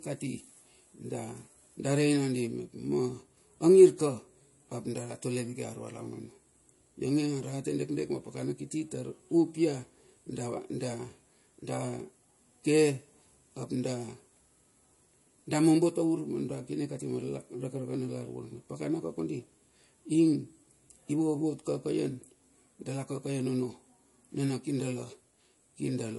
kati da rei nandi mep ma ngir ka da tole vake ar valaun ono. Iongeng arate dekdek ma pakana kiti tar u up ia, da ke ap da mombo taur manunda kine kati ma rakaraka na gunagunan. Pakana ka kondi ivovot kakaian. Dala kakaian ono na kir dala, kir dala.